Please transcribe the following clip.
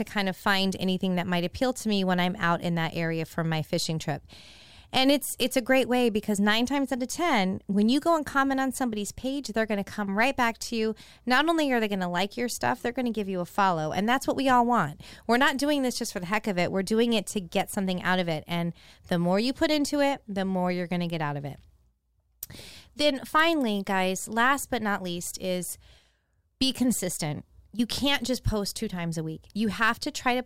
kind of find anything that might appeal to me when I'm out in that area for my fishing trip. And it's it's a great way because 9 times out of 10, when you go and comment on somebody's page, they're going to come right back to you. Not only are they going to like your stuff, they're going to give you a follow. And that's what we all want. We're not doing this just for the heck of it. We're doing it to get something out of it. And the more you put into it, the more you're going to get out of it. Then finally, guys, last but not least is be consistent you can't just post two times a week. You have to try to